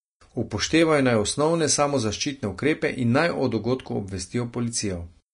Upoštevajo naj osnovne samozaščitne ukrepe in naj o dogodku obvestijo policijo.